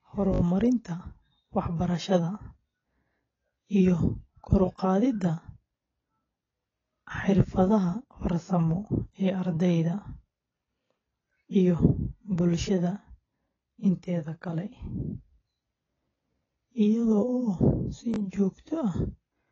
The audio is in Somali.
horumarinta waxbarashada iyo kor u qaadidda xirfadaha farsamo ee ardayda iyo bulshada inteeda kale, iyadoo si joogto ah